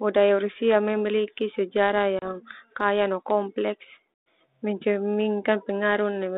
Budaya Rusia memiliki sejarah yang kaya no kompleks, mencerminkan pengaruh neme